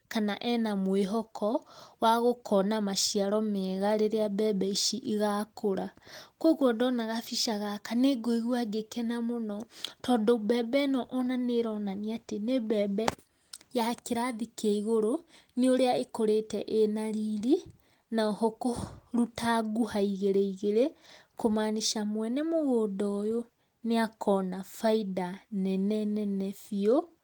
kana ena mwĩhoko wa gũkona macĩaro mega rĩrĩa mbembe ici cĩgakũra. Kwogwo ndona gabĩca gaka nĩgũĩgua gĩkena mũno tondũ mbembe ĩno nĩ ĩraonania atĩ nĩ mbembe ya kĩrathĩ kĩa igũrũ nĩ ũrĩa ĩkũrĩte ina riri na kũrũta gũha igere igere kũmaancha mwene mũgũnda ũyũ nĩakona baĩda nene nene biũ